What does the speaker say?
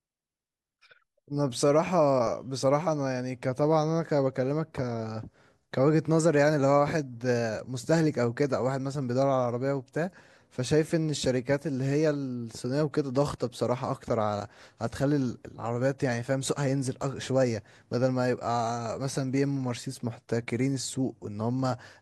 انا بصراحه بصراحه انا يعني كطبعا انا كبكلمك كوجهة نظر يعني لو واحد آه، مستهلك او كده او واحد مثلا بيدور على عربية وبتاع فشايف ان الشركات اللي هي الصينية وكده ضغطة بصراحة اكتر على هتخلي ال- العربيات يعني فاهم سوقها ينزل أك- شوية بدل ما يبقى مثلا بي ام ومرسيدس محتكرين السوق ان هم